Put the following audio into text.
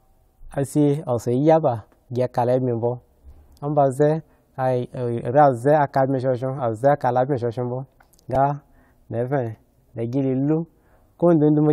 a shi asoyi ba gi ka lo bmi bmo mbze are abze a ka bmo sosho abze ka lo bme sosho bmo mi ve a gi le lu ko dodomo